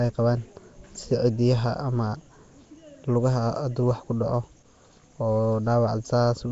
si cidiyaha lugaha hadu wax kudoco oo dawac sas u